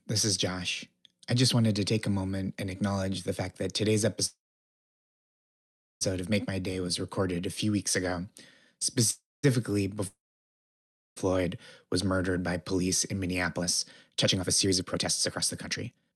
this is Josh. I just wanted to take a moment and acknowledge the fact that today's episode of Make My Day was recorded a few weeks ago, specifically before Floyd was murdered by police in Minneapolis, touching off a series of protests across the country.